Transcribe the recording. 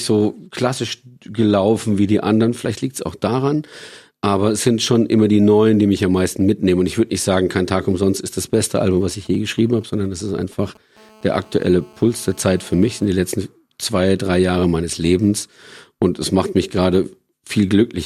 so klassisch gelaufen wie die anderen. Vielleicht liegt es auch daran. Aber es sind schon immer die neuen, die mich am meisten mitnehmen. Und ich würde nicht sagen, kein Tag umsonst ist das beste Album, was ich je geschrieben habe, sondern es ist einfach der aktuelle Puls der Zeit für mich in den letzten zwei, drei Jahre meines Lebens. Und es macht mich gerade viel glücklicher